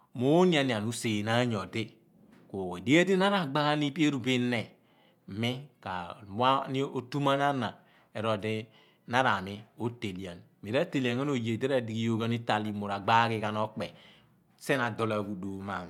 moo oni anian useenaan nyodi ku edighi dina rabaaghan ipe erubo inneh m ka wani otumaan ana erodi nara mi oteelian mi ratelian ghan oye di radighi yooghan italimo ragbaaghi ghan okpe sien a dool a dumo mo a